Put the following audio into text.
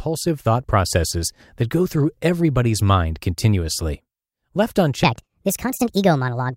compulsive thought processes that go through everybody's mind continuously. Left unchecked, this constant ego monologue